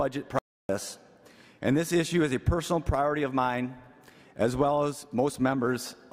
budget process, and this issue is a personal priority of mine, as well as most members